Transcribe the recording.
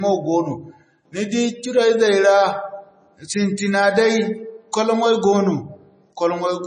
mo goono. Ni di curaizey ra, sintina day kwalŋay goono, kwalŋay-guutu